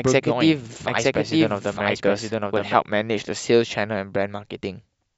Burgoyne executive vice president of the Americas will help manage the sales channel and brand marketing